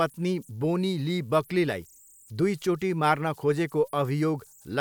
पत्नी Bonnie Lee बक्लीलाई दुईचोटि मार्न खोजेको अभियोग